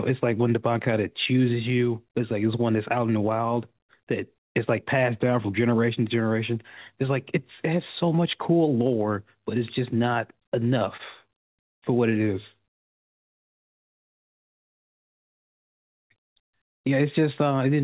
it's like when the Bankai that chooses you, it's like it's one that's out in the wild that is like passed down from generation to generation. It's like it's it has so much cool lore, but it's just not enough for what it is. Yeah, it's just uh, it didn't